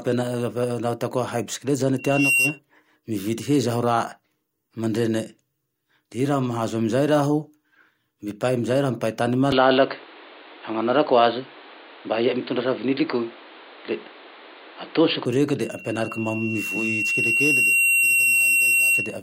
fampia-, laha teako hahay bisikileta zane ty anako e, mividy tse zaho rae aman-drenine de i raha mahazo ame zay raho mipay amizay raho, mipay tane malalaky hananarako aze mba hahaany raha niviniliko, le atosiko reke le ampianariko mivoy tsikelikely le i laha mahay amezay zatsy de